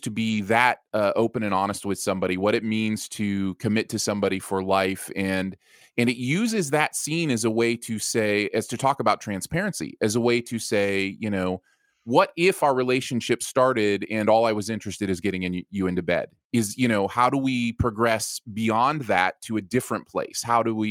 to be that uh, open and honest with somebody, what it means to commit to somebody for life, and and it uses that scene as a way to say as to talk about transparency as a way to say you know what if our relationship started and all i was interested is getting in, you into bed is you know how do we progress beyond that to a different place how do we